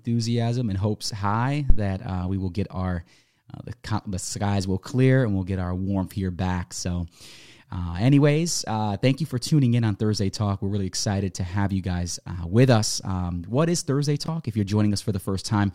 enthusiasm and hopes high that uh, we will get our uh, the, the skies will clear and we'll get our warmth here back. So. Uh, anyways, uh, thank you for tuning in on Thursday Talk. We're really excited to have you guys uh, with us. Um, what is Thursday Talk? If you're joining us for the first time,